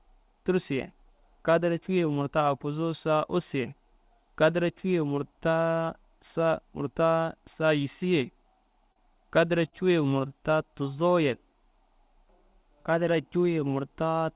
tûrusu ye, kadara cûu ye murta aguzuu saa ussu ye, kadara cûu ye murtaa saa murtaa saa yîsii ye, kadara cûu ye murta tuzoo ye. Kadara cûu ye murta